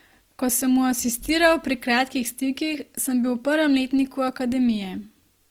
Ko sem mu asistiral pri Kratkih stikih, sem bil v prvem letniku Akademije.